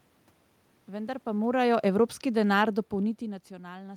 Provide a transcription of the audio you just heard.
Vendar pa morajo evropski denar dopolniti nacionalna